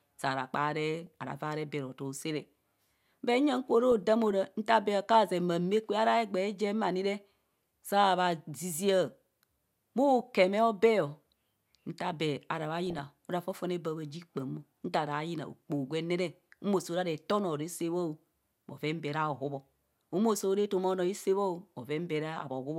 saa rakpaare bee rotuu saa re, but nyang kwo ro dam oro, nta bee ka zeng bha maa kwe ara egbee yem ma ni re, saa bha zizia bhukeme obee nta bee ara bhayina ara fofone bha ji kpamo nta rakhayina okpoko gwen ne re mmo sora reto noo rasa bho o bheven bee re ahubo, moso ra etoma noo asaa bhoo bhoven bee re ahubo